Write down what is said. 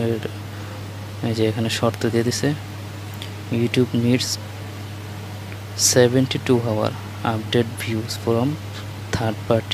এই যে এখানে শর্ত দিয়ে দিছে YouTube needs seventy two hour update views from third party